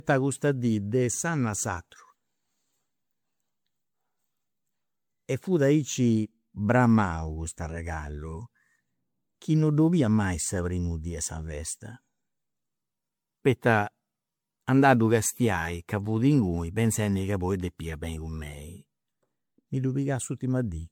custa dì de s' annu a s'ateru, e fut aici bramau custu arregallu chi non d'olia mai sa primu dì 'e sa festa poita andà a ddu castiai ca fut inguni pentzendi chi poi depiat benni cun mei. Mi ddu pigat s'urtima dì,